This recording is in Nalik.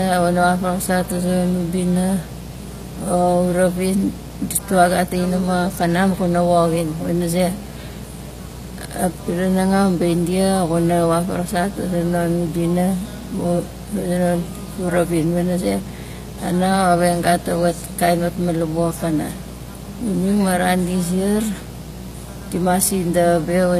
wana wafa raksaat a zonon ubina o uravin ditwa gat a inaxaming kuna woxin kuna ze a piran nanga xam bain dia xuna wafa raksaat a zonon ubina o a zonon furavin wana ze nana xa we gat a wat kain matmalabuk akanan ma ran di ziar di mas sin daxa be